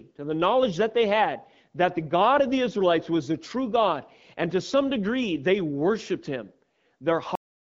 to the knowledge that they had, that the God of the Israelites was the true God. And to some degree, they worshiped him. Their heart